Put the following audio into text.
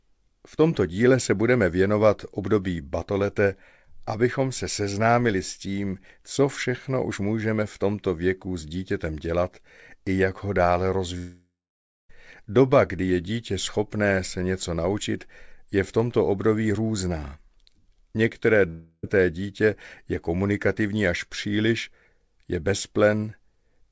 V tomto díle se budeme věnovat období Batolete, abychom se seznámili s tím, co všechno už můžeme v tomto věku s dítětem dělat i jak ho dále rozvíjet. Doba, kdy je dítě schopné se něco naučit, je v tomto období různá. Některé dvouleté dítě je komunikativní až příliš, je bezplen,